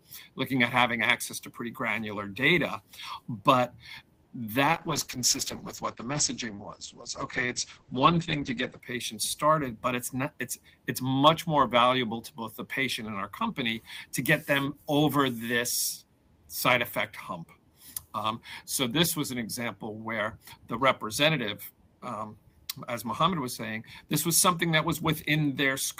looking at having access to pretty granular data, but that was consistent with what the messaging was was okay it's one thing to get the patient started but it's not it's it's much more valuable to both the patient and our company to get them over this side effect hump um, so this was an example where the representative um, as Muhammad was saying, this was something that was within their scope